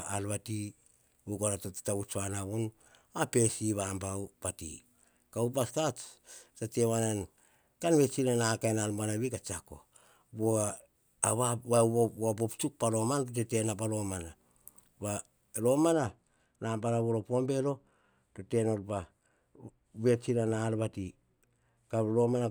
ar vati, vokora to tatavuts voa na voni. Va pe siva bau pa ti, ka upas kats, to te voa nen, kam vets inana kain ar buanivi, ka tsiako. Pova, va opopo tsuk po raman, to tete na pa romana. Pa romana, nabana voro po bero to nor pa vet inana ar vati. Romana